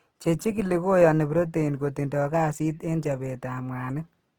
Chechikili koyaani protein kotindo kasit en chopetab mwanik.